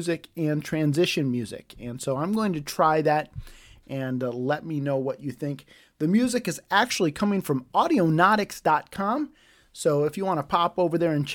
music and transition music. And so I'm going to try that and uh, let me know what you think. The music is actually coming from audionautix.com. So if you want to pop over there and